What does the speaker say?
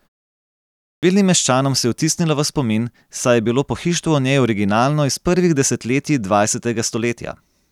Številnim meščanom se je vtisnila v spomin, saj je bilo pohištvo v njej originalno iz prvih desetletji dvajsetega stoletja.